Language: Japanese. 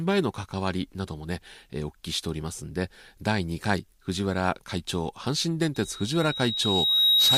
場への関わりなどもね、えー、お聞きしておりますんで第2回藤原会長阪神電鉄藤原会長車